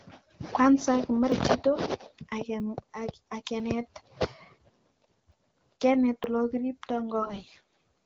kwanza kimerechito akenet olo kiriptoi ngokaik